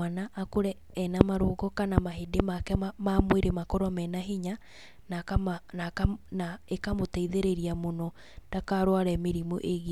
mwana akũre ena marũngo kana mahĩndĩ make ma ma mwĩrĩ makorwo mena hinya na akama na akama na ĩkamũtithĩrĩria mũno ndakarware mĩrimũ ĩgie